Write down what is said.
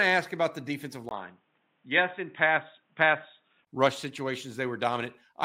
to ask about the defensive line. Yes, in pass pass rush situations they were dominant. I